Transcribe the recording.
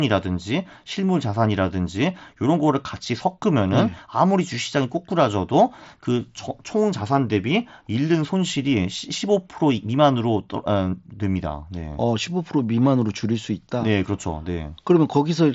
채권이라든지 실물 자산이라든지 요런 거를 같이 섞으면은 네. 아무리 주시장이 식 꼬꾸라져도 그 총 자산 대비 잃는 손실이 15% 미만으로 어, 됩니다. 네. 어, 15% 미만으로 줄일 수 있다. 네, 그렇죠. 네. 그러면 거기서